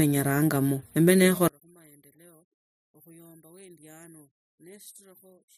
nemenyire ngamo emanyenekholekho maendeleo okhuyamba endi ano neshiturekho